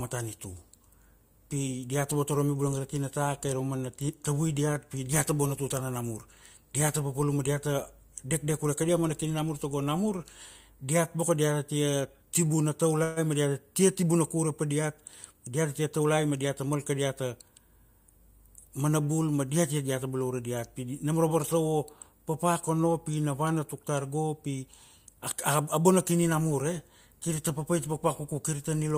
matanitu, pi diat ta votorome bulang ra tinata keira mana ti tovui diat pi diat ta boina tutana namur, diata popolum ma diat ta dekdek valua kadia mana kini namur togo namur, diat boko diat tia tibuna toulai ma diata tiar tibuna kore pa diat, diat ati toulai ma diata mal kadiata, mana bul ma diat iat diata balaure diat pi di nom ra vartovo, papa kono pina vana tuktar go pi a a- aboina kini namur e kir ta papait vavakuku kir ta nilong